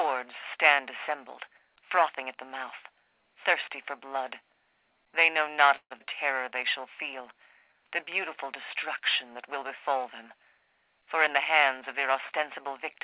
hordes stand assembled, frothing at the mouth, thirsty for blood. They know not of terror they shall feel, the beautiful destruction that will befall them. For in the hands of their ostensible victim,